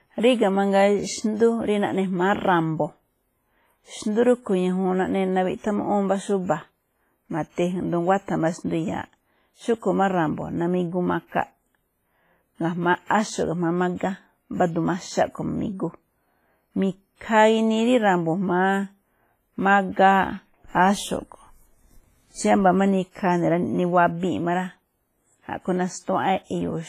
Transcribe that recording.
Ríga̱ mangaa xndú rí naꞌne jma̱á ra̱mbo̱, xndú rúꞌkhue̱n ñajuun naꞌne nawiꞌthá muꞌúun mbá xuba̱, ma̱ti asndo nguátha̱ máꞌ xndú eyaaꞌ. Xúꞌkhue̱n máꞌ ra̱mbo̱ namigu maka ga̱jma̱á áxo̱ ga̱jma̱á mágá, mbá duun maxa, ma̱migu. Mi̱khaa ginii rí ra̱mbo̱ jma̱á mágá áxo̱ a̱ꞌkhue̱n. Xí wámba̱ máꞌ nikhaa neꞌne wabii̱n má rá. A̱ꞌkhue̱n na̱stuaꞌán eyoo